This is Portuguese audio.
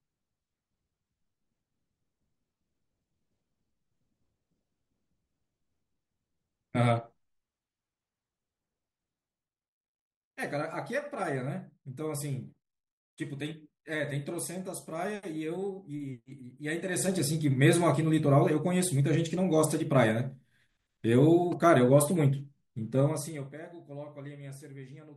aham. É, cara, aqui é praia, né? Então, assim, Tipo, tem, é, tem trocentas praias e eu e, e e é interessante assim que mesmo aqui no litoral eu conheço muita gente que não gosta de praia, né? Eu, cara, eu gosto muito. Então, assim, eu pego, coloco ali a minha cervejinha no